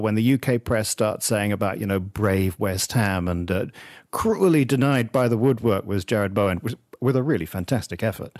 when the UK press starts saying about you know brave West Ham and uh, cruelly denied by the woodwork was Jarrod Bowen was, with a really fantastic effort.